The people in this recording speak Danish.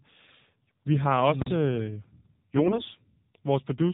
Vi har mm. også mm. øh, Jonas, vores producer,